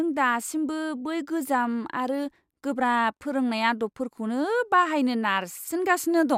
नों दासिमबो बै गोजाम आरो गोब्राब फोरोंनाय आदबफोरखौनो बाहायनो नारसिनगासिनो दं!